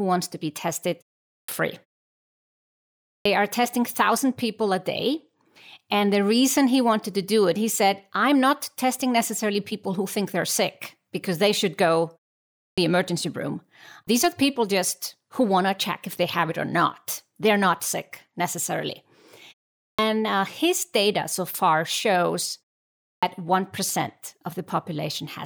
wants to be tested free. They are testing 1,000 people a day. And the reason he wanted to do it, he said, I'm not testing necessarily people who think they're sick because they should go the emergency room. These are the people just who want to check if they have it or not. They're not sick necessarily. And uh, his data so far shows that 1% of the population has